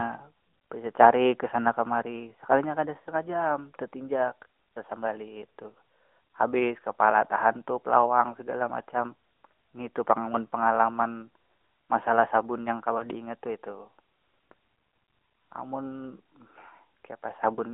bececari ke sana kemari sekalinya kada sengaja am tetinjak tasembalit tuh habis kepala tahantup lawang segala macam ngitu pang amun pengalaman masalah sabun yang kawa diingat tu itu amun kayapa sabun